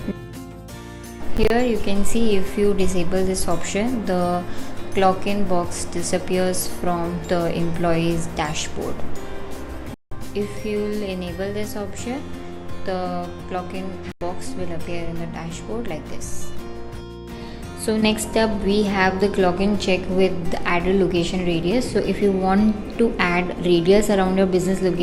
here you can see if you disable this option the clock in box disappears from the employees dashboard if you enable this option the clock in box will appear in the dashboard like this so next up we have the clock-in check with the added location radius so if you want to add radius around your business